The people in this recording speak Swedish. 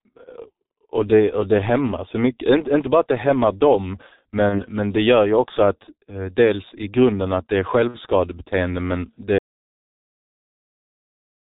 och, det, och det hämmar så mycket. Inte, inte bara att det hämmar dem, men, men det gör ju också att eh, dels i grunden att det är självskadebeteende men det,